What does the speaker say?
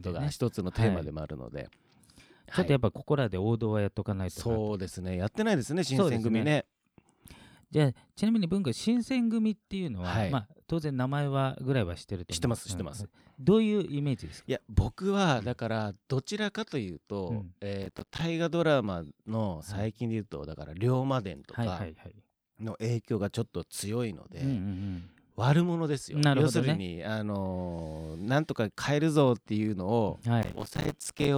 とが一つのテーマでもあるのでちょっとやっぱここらで王道はやっとかないととそうですねやってないですね新選組ねじゃあちなみに文化新選組っていうのは、はい、まあ、当然名前はぐらいは知ってると知ってます知ってます、どういうイメージですかいや僕はだからどちらかというとうん、えーと、大河ドラマの最近で言うと、はい、だから「龍馬伝」とかの影響がちょっと強いので。悪者ですよ、ね、要するに、あのー、なんとか変えるぞっていうのを押さえつけよ